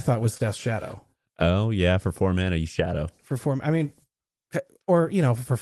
thought was Death Shadow. Oh yeah, for four mana you shadow. For four, I mean, or you know, for